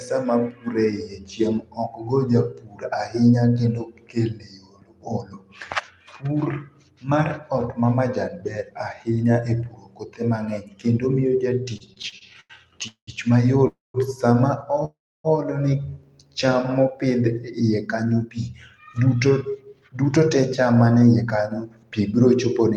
sama puro e iye, chieng' ok go japur ahinya kendo ok kel ne olo. Pur mar ot ma majan ber ahinya e puro kothe mang'eny kendo miyo jatich tich mayot sama oolone cham mopidh e iye kanyo pi, dutote cham manie iye kanyo biro yudo pi